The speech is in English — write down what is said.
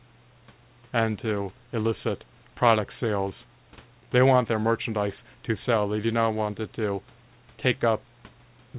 and to elicit product sales. They want their merchandise to sell. They do not want it to take up